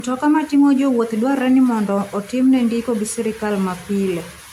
Mtoka mating'o jowuoth dwarore ni mondo otimne ndiko gi sirkal mapile.